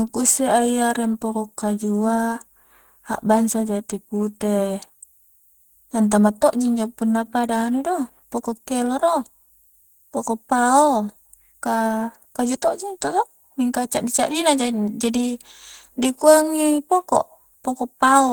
ku usse a iyya areng poko'kajua a'bangsa jati pute antama to' ji injo punna pada anu do poko'keloro, poko' pao' ka kaju to'ji intu to'mingka caddi-caddi na ja jadi dikuangi poko', poko' pao',